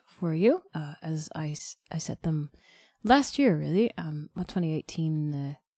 for you, uh, as I, I set them last year, really, um, 2018, uh,